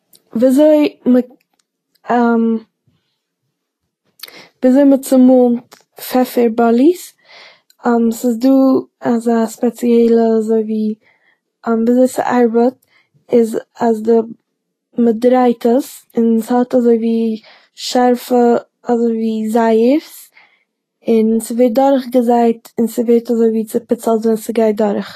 וויזוי מ'- וויזוי מ'צומאלט פעפער באליס. ס'איז דא אזא ספעציעלע אזויווי... וויזוי ס'ארבעט איז אז די- מ'דרייט עס און ס'האט אזויווי שארפע אזויווי זייערס און ס'ווערט דורכגעזייט און ס'ווערט אזויווי צופיצלט ווען ס'גייט דורך.